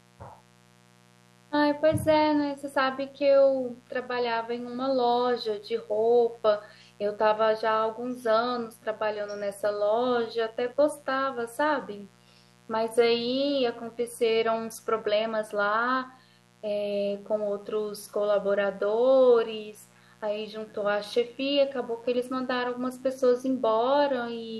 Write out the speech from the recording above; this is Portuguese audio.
Ai, pois é, né? Você sabe que eu trabalhava em uma loja de roupa, eu tava já há alguns anos trabalhando nessa loja, até gostava, sabe? Mas aí aconteceram uns problemas lá. é, com outros colaboradores, aí juntou a chefia, acabou que eles mandaram algumas pessoas embora e